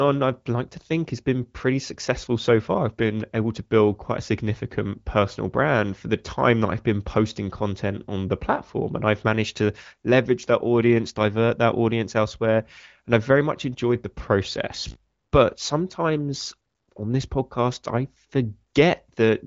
on, I'd like to think, has been pretty successful so far. I've been able to build quite a significant personal brand for the time that I've been posting content on the platform, and I've managed to leverage that audience, divert that audience elsewhere, and I've very much enjoyed the process. But sometimes on this podcast, I forget that